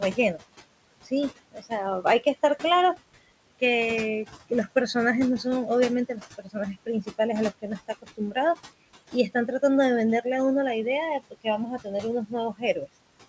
relleno, ¿sí? O sea, hay que estar claro que, que los personajes no son obviamente los personajes principales a los que uno está acostumbrado y están tratando de venderle a uno la idea de pues, que vamos a tener unos nuevos héroes.